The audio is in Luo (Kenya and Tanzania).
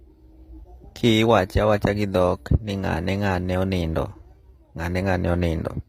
kiwache awacha gi dhok ni ng'ane ng'ane onindo. Ng'ane ng'ane onindo.